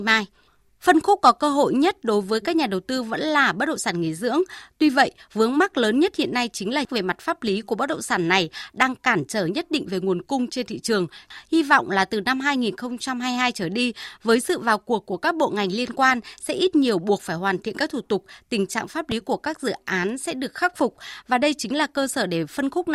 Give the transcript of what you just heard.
mai. Phân khúc có cơ hội nhất đối với các nhà đầu tư vẫn là bất động sản nghỉ dưỡng. Tuy vậy, vướng mắc lớn nhất hiện nay chính là về mặt pháp lý của bất động sản này đang cản trở nhất định về nguồn cung trên thị trường. Hy vọng là từ năm 2022 trở đi, với sự vào cuộc của các bộ ngành liên quan sẽ ít nhiều buộc phải hoàn thiện các thủ tục, tình trạng pháp lý của các dự án sẽ được khắc phục và đây chính là cơ sở để phân khúc